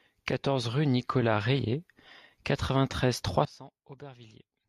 quatorze rue Nicolas Rayer, quatre-vingt-treize, trois cents, Aubervilliers